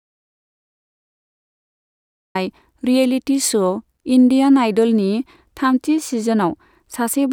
बिथाङा reality show 'Indian Idol' नि थामथि सिजनाव सासे